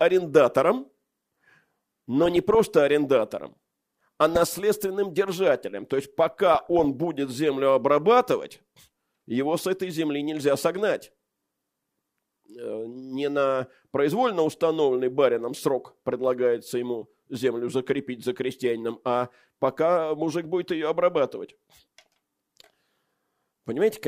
арендатором, но не просто арендатором, а наследственным держателем. То есть пока он будет землю обрабатывать, его с этой земли нельзя согнать. Э, не на произвольно установленный барином срок предлагается ему землю закрепить за крестьянином, а пока мужик будет ее обрабатывать. Понимаете,